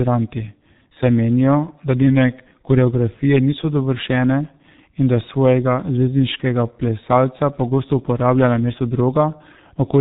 žiranti, saj menijo, da njene koreografije niso dovršene in da svojega zvezdniškega plesalca pogosto uporablja namesto droga,